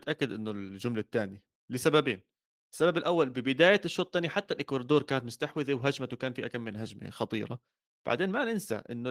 متاكد انه الجمله الثانيه لسببين السبب الاول ببدايه الشوط الثاني حتى الاكوادور كانت مستحوذه وهجمته كان في اكم من هجمه خطيره بعدين ما ننسى انه